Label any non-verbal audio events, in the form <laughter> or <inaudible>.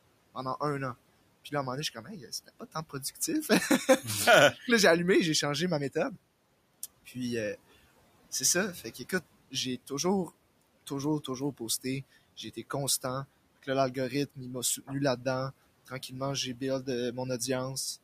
pendant un an. Puis là, à un moment donné, je suis comme, hey, c'était pas tant productif. <laughs> là, j'ai allumé, j'ai changé ma méthode. Puis, euh, c'est ça. Fait qu'écoute, j'ai toujours, toujours, toujours posté. J'ai été constant. Fait que l'algorithme, il m'a soutenu là-dedans. Tranquillement, j'ai build euh, mon audience.